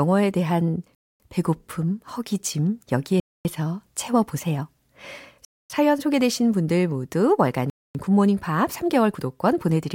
영어에 대한 배고픔, 허기짐 여기에서 채워보세요. 사연 소개되신 분들 모두 월간 굿모닝 팝 3개월 구독권